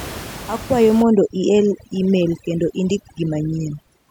Akwayo mondo iel imel kendo indik gi manyien.